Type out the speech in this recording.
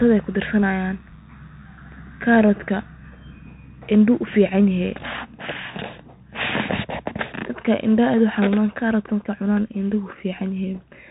ayuu ufican yahay, indaha lee